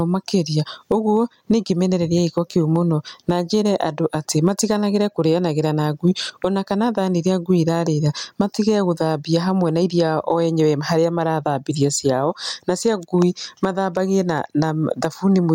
makĩria. Ũguo nĩ ingĩmenereria gĩko kĩu mũno. Na njĩre andũ atĩ matiganagĩre kũrĩanagĩra na ngui ona kana thani iria ngui irarĩĩra, matige gĩthambia hamwe na iria o enyewe marathambĩria ciao, na cio ngui mathambagie na thabuni